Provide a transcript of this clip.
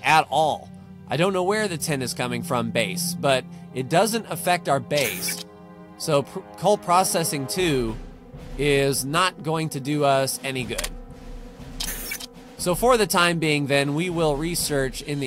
at all. I don't know where the tin is coming from base, but it doesn't affect our base. So pr coal processing 2 is not going to do us any good. So for the time being then, we will research in the